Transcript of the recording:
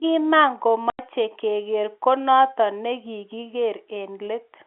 Negimakomeche kekerer konoto ne kigikerer eng let